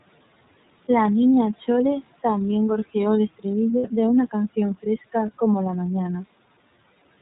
la Niña Chole también gorjeó el estribillo de una canción fresca como la mañana.